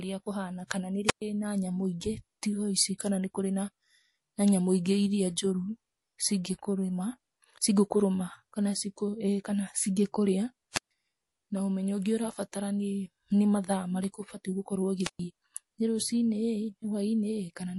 ũrĩa kũhana, kana nĩ rĩrĩ na nyamũ ingĩ tiga ici, kana nĩ kũrĩ na nyamũ ingĩ iria njũru cingĩkũrũma kana cingĩkũrĩa. Na ũmenyo ũngĩ ũrabatara nĩ mathaa marĩkũ ũbatiĩ gũthiĩ, nĩ rũcinĩ ĩ, nĩ hwainĩ ĩ, kana